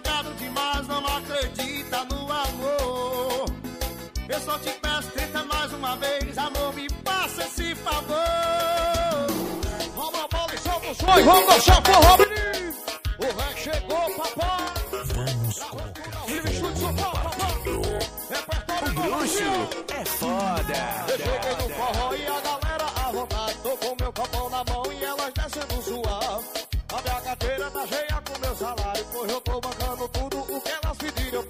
demais, não acredita no amor Eu só te peço, tenta mais uma vez, amor, me passa esse favor Vamos a bola e solta o som e vamos dançar porra, menino O rei chegou, papai Vamos pra rosto da Rio Estúdio São Paulo, papai Repertório do é foda Eu cheguei no forró e a galera Tô com meu copão na mão e elas descendo suave. A minha carteira tá cheia com meu salário Pois eu tô bancando tudo o que elas pediram,